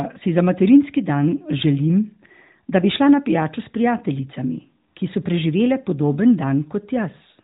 si za materinski dan želim, da bi šla na pijačo s prijateljicami, ki so preživele podoben dan kot jaz.